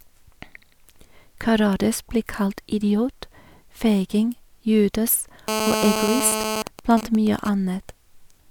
Karadas blir kalt idiot, feiging, judas og egoist - blant mye annet.